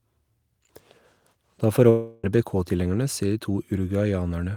Da får RBK-tilhengerne se de to uruguayanerne